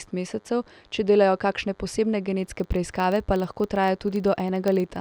šest mesecev, če delajo kakšne posebne genetske preiskave, pa lahko traja tudi do enega leta.